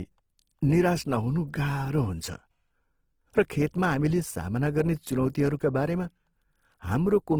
निराश नहुनु गाह्रो हुन्छ, र खेतमा हामीले सामना गर्ने चुनौतिहरूका बारेमा हाम्रो